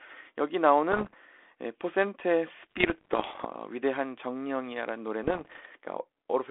여기 나오는 예, 포센테 스피르토 어, 위대한 정령이야란 노래는 그러니까